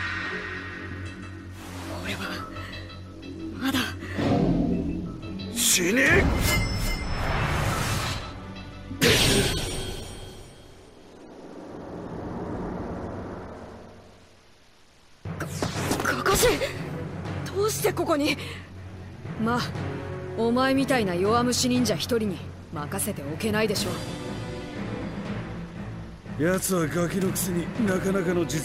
死ねカカシどうしてここにまあお前みたいな弱虫忍者一人に任せておけないでしょう奴はガキのくせになかなかの実